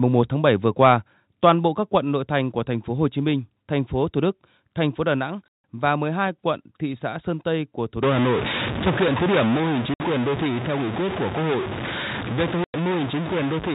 1 tháng 7 vừa qua, toàn bộ các quận nội thành của thành phố Hồ Chí Minh, thành phố Thủ Đức, thành phố Đà Nẵng và 12 quận thị xã Sơn Tây của thủ đô Hà Nội thực hiện thí điểm mô hình chính quyền đô thị theo nghị quyết của Quốc hội. Việc thực hiện mô hình chính quyền đô thị